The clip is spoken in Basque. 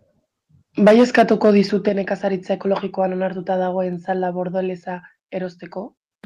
Bai eskatuko dizute nekazaritza ekologikoan onartuta dagoen salda bordelesa erosteko?